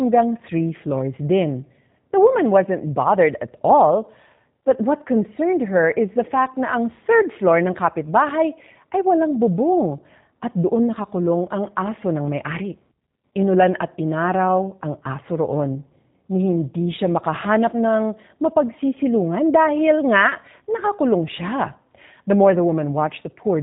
hanggang three floors din – The woman wasn't bothered at all, but what concerned her is the fact na ang third floor ng kapitbahay ay walang bubong at doon nakakulong ang aso ng may-ari. Inulan at inaraw ang aso roon ni hindi siya makahanap ng mapagsisilungan dahil nga nakakulong siya. The more the woman watched the poor